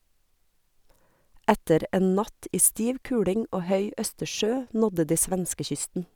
Etter en natt i stiv kuling og høy Østersjø nådde de svenskekysten.